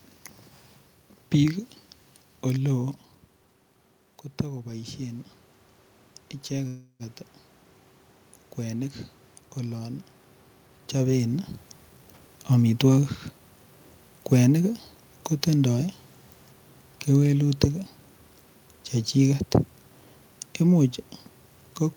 Bik oleo koto koboisien icheget kwenik olon choben amitwogik kwenik kotindoi kewelutik chechiget Imuch ko